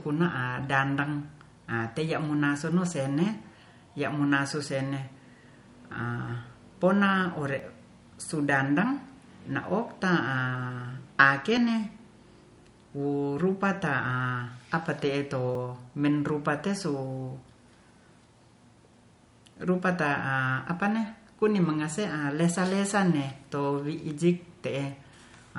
puna ang dandang teye muna sunu sene pona ore ore sudandang na o ta a akene wo rupa ta a apate'e to men rupate su rupa ta a apane kuni mangase lesa-lesa ne to wi ji te'e